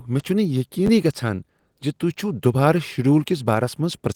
مےٚ چُھنہٕ یقینٕی گژھان ز تہۍ چھوٕ دوبارٕ شیڈول کس بارس منٛز